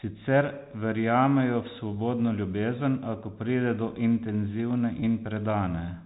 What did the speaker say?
Sicer verjamejo v svobodno ljubezen, a ko pride do intenzivne in predane?